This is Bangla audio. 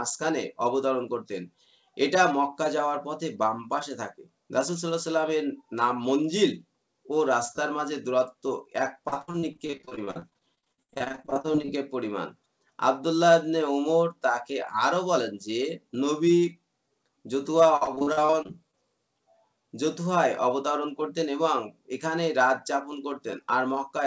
মাঝখানে অবতরণ করতেন এটা মক্কা যাওয়ার পথে বাম পাশে থাকে রাসুলসাল্লামের নাম মঞ্জিল ও রাস্তার মাঝে দূরত্ব এক পাথর নিক্ষেপ পরিমাণ এক পাথর নিক্ষেপ পরিমাণ আবদুল্লাহ উমর তাকে আরো বলেন যে নবী জতুয়া অবরাহন জতুয়ায় অবতরণ করতেন এবং এখানেই রাত যাপন করতেন আর মক্কায়